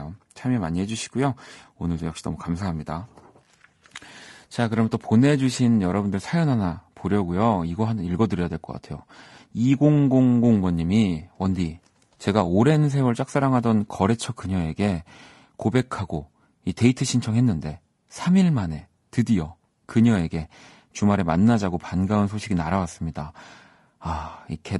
참여 많이 해주시고요. 오늘도 역시 너무 감사합니다. 자, 그럼 또 보내주신 여러분들 사연 하나 보려고요. 이거 하나 읽어드려야 될 것 같아요. 2000번님이 원디 제가 오랜 세월 짝사랑하던 거래처 그녀에게 고백하고 이 데이트 신청했는데 3일 만에 드디어 그녀에게 주말에 만나자고 반가운 소식이 날아왔습니다. 아, 이 계단